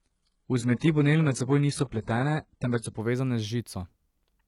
Vzmeti bonell med seboj niso pletene, temveč so povezane z žico.